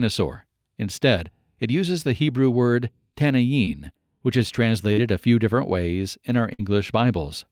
dinosaur. Instead, it uses the Hebrew word tanniyn, which is translated a few different ways in our English Bibles.